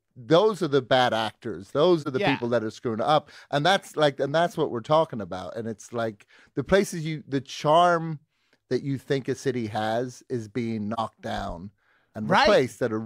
those are the bad actors. Those are the yeah. people that are screwing up. And that's like and that's what we're talking about. And it's like the places you the charm that you think a city has is being knocked down and right. replaced at a